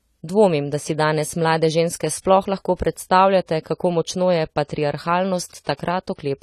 Dvomim, da si danes mlade ženske sploh lahko predstavljate, kako močno je patriarhalnost takrat oklepala